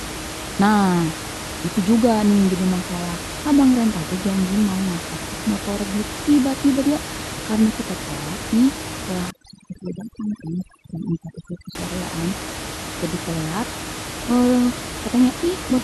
Nah, itu juga nih yang jadi masalah. Abang rental tuh janji mau ngasih aku motor Beat. Tiba-tiba dia karena kita telat nih setelah sepupu datang kan jam 4 itu kesorean. Jadi telat. Eh katanya, ih motor